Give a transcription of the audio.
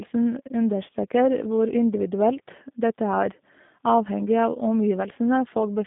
understreker hvor individuelt dette er, avhengig av omgivelsene folk